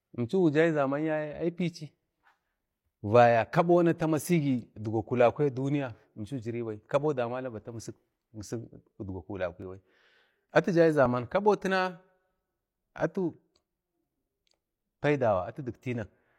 Imchau guja zaman yaye ai pichi vaya kabo na tamasigi idgwa kulakwai a duniya imchau jiribai kabo damala bata misigi idgwa kulakibai, atu dai zaman atu tina kabotaku atu paiduwa